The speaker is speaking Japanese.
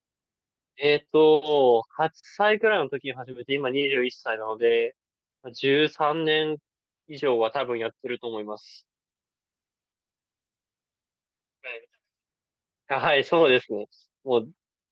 えっと、8歳くらいの時に始めて、今21歳なので、13年以上は多分やってると思います。はい、はいそうですね。もう